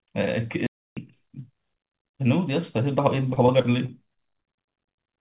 آه، ك- هن- هنود يا اسطى يذبحوا يذبحوا بقر ليه؟